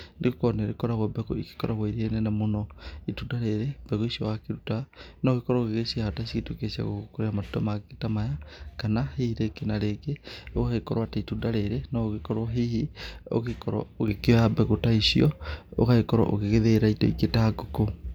nĩ gũkorwo nĩ rĩkoragwo mbegũ igĩkoragwo irĩ nene mũno. Itunda rĩrĩ mbegũ icio wakĩruta, no ũgĩkorwo ũgĩgĩcihanda cituĩke ciagũgĩkũra matunda mangĩ ta maya. Kana hihi rĩngĩ na rĩngĩ gũgagĩkorwo atĩ itunda rĩrĩ no ũgĩkorwo atĩ hihi ũgĩkorwo ũgĩkĩoya mbegũ ta icio ũgagĩkorwo ũgĩgĩthĩĩra indo ingĩ ta ngũkũ.